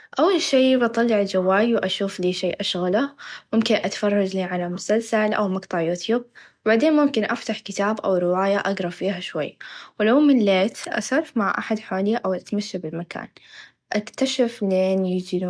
أول شئ بطلع الچوال و بشوفلي شئ أشغله ممكن أتفرچلي على مسلسل أو مقتع يوتيوب و بعدين ممكن أفتح كتاب أو روايه أقرأ فيها شوى و لو مليت أسولف مع حد حواليا أو أتمشى بالمكان أكتشف لين يچي